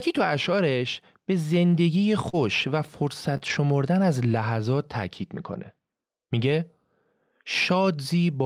تو اشعارش به زندگی خوش و فرصت شمردن از لحظات تاکید میکنه میگه شاد زی با